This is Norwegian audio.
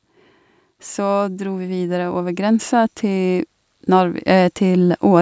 Så dro vi videre over grensa til nårvi til Åre.